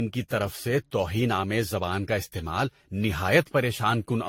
کی طرف سے توہین آمیز زبان کا استعمال نہایت پریشان کن